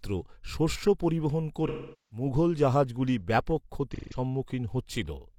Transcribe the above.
শস্য পরিবহণ করে মুঘল জাহাজগুলি ব্যাপক ক্ষতির সম্মুখীন হচ্ছিল।